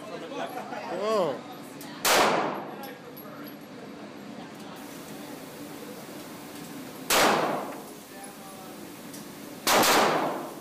from it. Left. Whoa.